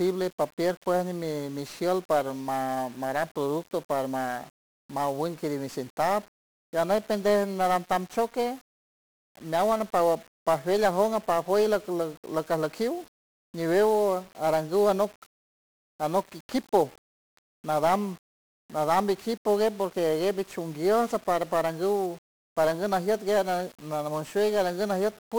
posible paper puel mi mishiold para marar producto para ma mawenke rinisentar reanail pendey nagantashoque meawanaid para pajiya jiold pajueyla paka lakiur miñegua arangu anok quiquipo nadam nadam equipu guet porque guet echu un guiosa para parangur paranguer najiot guera nanamushiul gueran gana giuts